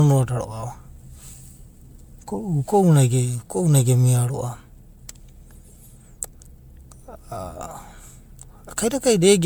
nonoa roa’va, uko u nai gemia roa’va. kainagai da ege